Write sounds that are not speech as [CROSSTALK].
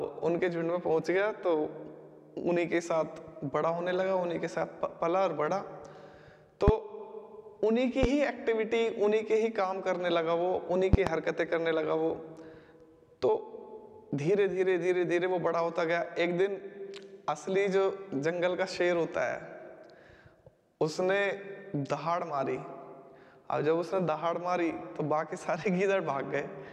उनके झुंड में पहुंच गया तो उन्हीं के साथ बड़ा होने लगा उन्हीं के साथ पला और बड़ा तो उन्हीं की ही एक्टिविटी उन्हीं के ही काम करने लगा वो उन्हीं की हरकतें करने लगा वो तो धीरे धीरे धीरे धीरे वो बड़ा होता गया एक दिन असली जो जंगल का शेर होता है उसने दहाड़ मारी अब जब उसने दहाड़ मारी तो बाकी सारे [LAUGHS] गीदड़ भाग गए